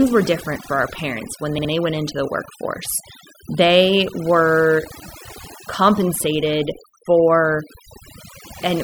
were different for our parents when they went into the workforce they were compensated for and